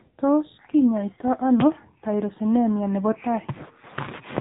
Tos kinyaita ano Tyrosinemia nebo tai?